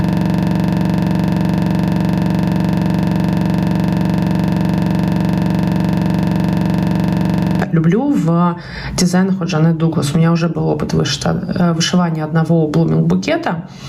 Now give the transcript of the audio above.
так люблю в дизайнах от Жанет Дуглас. У меня уже был опыт вышита, э, вышивания одного блуминг-букета –